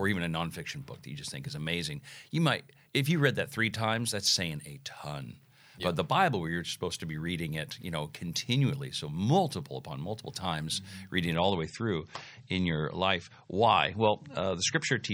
even a nonfiction book that you just think is amazing, you might, if you read that three times, that's saying a ton but the Bible, where you're supposed to be reading it, you know, continually, so multiple upon multiple times, mm-hmm. reading it all the way through in your life. Why? Well, uh, the Scripture